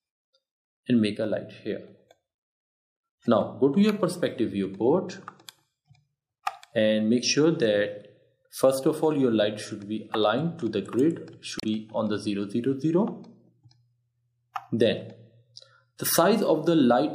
and make a light here. Now go to your perspective viewport and make sure that first of all your light should be aligned to the grid should be on the 000 then the size of the light